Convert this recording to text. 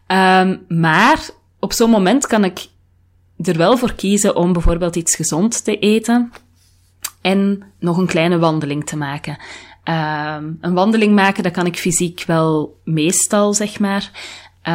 Ehm, maar op zo'n moment kan ik er wel voor kiezen om bijvoorbeeld iets gezond te eten en nog een kleine wandeling te maken. Ehm, een wandeling maken, dat kan ik fysiek wel meestal, zeg maar.